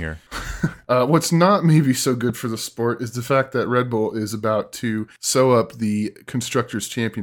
here. uh, what's not maybe so good for the sport is the fact that Red Bull is about to sew up the Constructors' Championship